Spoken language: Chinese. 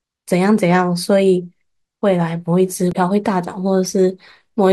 怎样怎样，所以未来某一只票会大涨，或者是某一